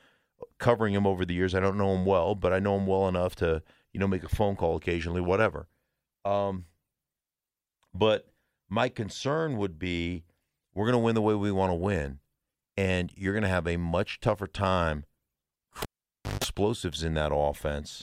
covering him over the years. I don't know him well, but I know him well enough to you know make a phone call occasionally, whatever. Um, but my concern would be we're going to win the way we want to win, and you're going to have a much tougher time explosives in that offense